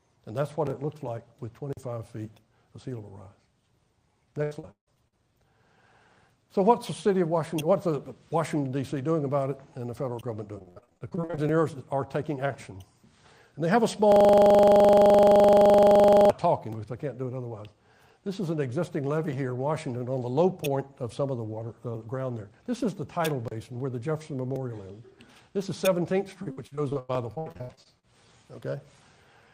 And that's what it looks like with 25 feet of sea level rise. Next slide. So what's the city of Washington, what's the Washington, D.C. doing about it and the federal government doing about it? The Corps of Engineers are taking action. And they have a small talking because I can't do it otherwise. This is an existing levee here in Washington on the low point of some of the water, uh, ground there. This is the tidal basin where the Jefferson Memorial is. This is 17th Street, which goes up by the White House. Okay?